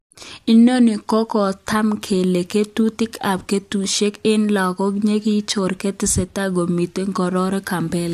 Inoni kokotog kele ngo'tutik ab kotunishet eng lagok kokiyoche kotestai komiten,"koaror Kambole.